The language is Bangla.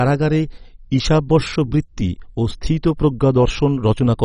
কারাগারে ঈশাবস্যবৃত্তি ও স্থিতপ্রজ্ঞা দর্শন রচনা